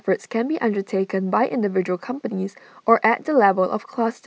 efforts can be undertaken by individual companies or at the level of clusters